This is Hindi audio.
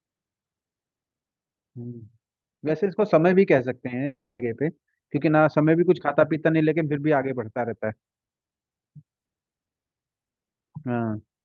हम्म, वैसे इसको समय भी कह सकते हैं जगह पे क्योंकि ना समय भी कुछ खाता पीता नहीं लेकिन फिर भी आगे बढ़ता रहता है हाँ